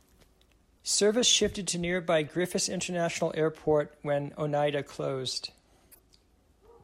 Service shifted to nearby Griffiss International Airport when Oneida closed.